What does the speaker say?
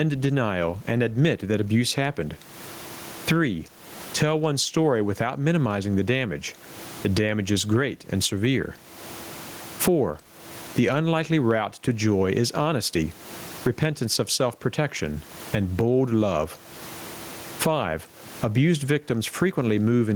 End denial and admit that abuse happened. 3. Tell one's story without minimizing the damage. The damage is great and severe. 4. The unlikely route to joy is honesty, repentance of self protection, and bold love. 5 abused victims frequently move